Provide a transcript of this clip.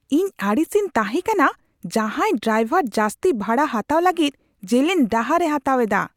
ᱤᱧ ᱟᱹᱲᱤᱥᱤᱧ ᱛᱟᱦᱮᱸ ᱠᱟᱱᱟ ᱡᱟᱸᱦᱟᱭ ᱰᱨᱟᱭᱵᱷᱟᱨ ᱡᱟᱹᱥᱛᱤ ᱵᱷᱟᱲᱟ ᱦᱟᱛᱟᱣ ᱞᱟᱹᱜᱤᱫ ᱡᱮᱞᱮᱧ ᱰᱟᱦᱟᱨᱮ ᱦᱟᱛᱟᱣᱮᱫᱟ ᱾